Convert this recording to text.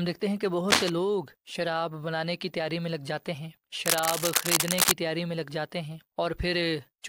ہم دیکھتے ہیں کہ بہت سے لوگ شراب بنانے کی تیاری میں لگ جاتے ہیں شراب خریدنے کی تیاری میں لگ جاتے ہیں اور پھر